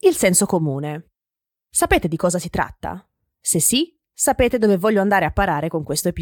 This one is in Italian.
Il senso comune. Sapete di cosa si tratta? Se sì, sapete dove voglio andare a parare con questo